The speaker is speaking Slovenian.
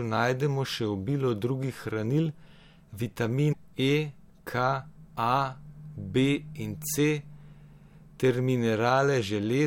najdemo še obilo drugih hranil, vitamine E, K, A, B in C ter minerale železo,